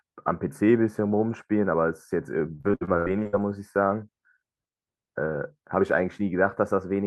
am PC bisschen rumspielen, aber es ist jetzt, äh, wird immer weniger, muss ich sagen. Äh, habe ich eigentlich nie gedacht, dass das